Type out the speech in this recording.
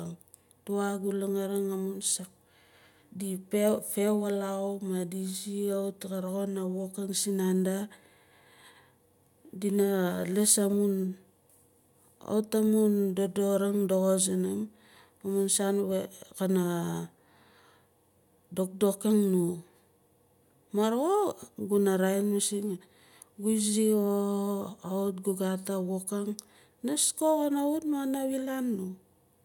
tuaa gu langaaring amun saakdi fehwalau maahdi zi kawit ka roxin a woking sinanda dina liis amun kawit amun dodoring doxo sunum amun saan we kana dokdokang nu maar xo guna raa- in masing gu izi xo kawit gu gat a wokang nis ko kana wut maah kana wilaan nu.